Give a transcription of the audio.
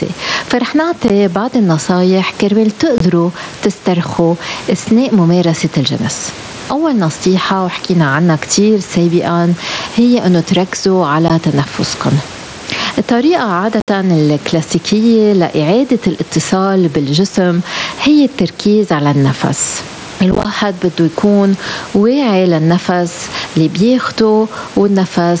فرح نعطي بعض النصايح كرمال تقدروا تسترخوا أثناء ممارسة الجنس أول نصيحة وحكينا عنها كتير سابقا هي أنه تركزوا على تنفسكم الطريقة عادة الكلاسيكية لإعادة الاتصال بالجسم هي التركيز على النفس الواحد بده يكون واعي للنفس اللي بياخده والنفس